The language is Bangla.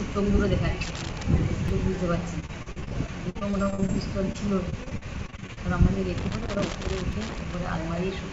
চোখ দুটো দেখাচ্ছে বুঝতে পারছি দুটো মোটামুটি পিস্তল ছিল ওরা আমাদের রেখে পরে ওরা উপরে উঠে উপরে আলমারি